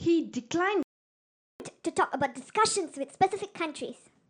he declined to talk about discussions with specific countries